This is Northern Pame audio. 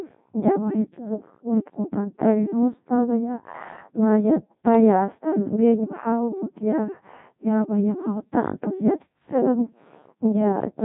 bijiy tsauip kun kante ljius todo ya y lape ke ya mjau lamiñ ya mjau ata bijiy ya tsatsing